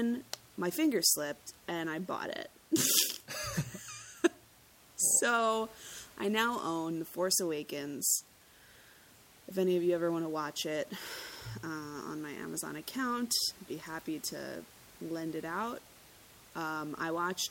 my finger slipped and I bought it. So I now own The Force Awakens. If any of you ever want to watch it uh, on my Amazon account, be happy to lend it out. Um, I watched